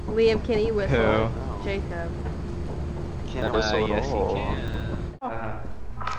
Liam, can he whistle? Who? Jacob. can't whistle uh, yes, at all. he can.